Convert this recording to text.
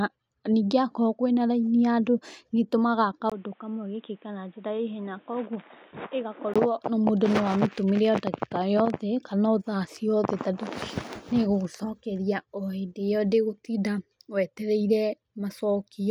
ningĩ akorwo kwĩ na raini ya andũ, nĩ ĩtũmaga kaũndũ kamwe gekĩke na njĩra ya ihenya koguo ĩgakorwo, mũndũ no amitũmĩre ndagĩka o yothe kana o thaa ciothe. Tondũ nĩ ĩgũgũcokeria o hĩndĩ ĩyo ndĩgũtinda wetereire macokio.